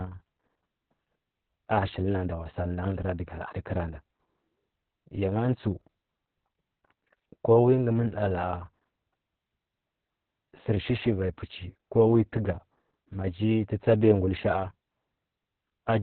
a shili nan ɗa was al nda ngə ndəra digal təkəra nda ya ngan tstu ko wi məno ɗa la. a sərshishi vanya pəuchi ko vui tuga ma cha tsətsa biya guilisha. a a